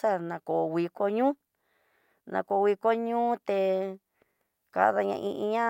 xa ka kokoña ñoo ña ko nguikoñate, kadaña i iinña